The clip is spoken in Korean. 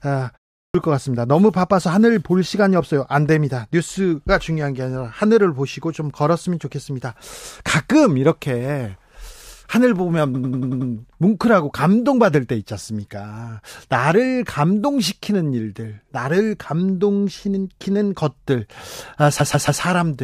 아, 좋을 것 같습니다. 너무 바빠서 하늘 볼 시간이 없어요. 안 됩니다. 뉴스가 중요한 게 아니라 하늘을 보시고 좀 걸었으면 좋겠습니다. 가끔 이렇게 하늘 보면 뭉클하고 감동받을 때 있지 않습니까? 나를 감동시키는 일들, 나를 감동시키는 것들, 아, 사람들,